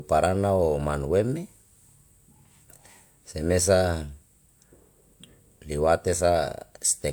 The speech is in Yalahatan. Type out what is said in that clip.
paran nau manu elu ni semesa liwate sa stenga